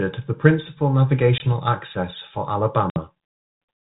the principal navigational access for Alabama.